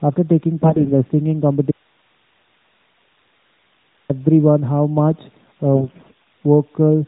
after taking part in the singing competition everyone how much of vocal